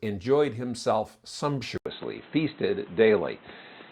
enjoyed himself sumptuously, feasted daily.